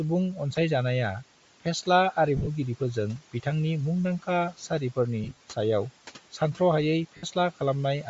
सुबुं अनसायजानाया फेस्ला आरिमुगिरिफोरजों बिथांनि मुंदांखा सारिफोरनि सायाव सानथ्र'हायै फेस्ला खालामनाय